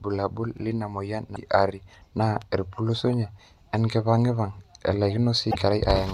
irbulabul leina mweyian ARI naa epulusunyie, enkipang'ipang, elaikino sii enkerai aeng'a